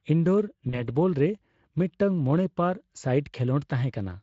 Indore netball ᱨᱮ ᱢᱤᱫᱴᱟᱝ ᱢᱚᱬᱮᱼᱯᱟᱨᱼᱥᱟᱭᱤᱰ ᱠᱷᱮᱞᱳᱰ ᱛᱟᱦᱮᱸ ᱠᱟᱱᱟ ᱾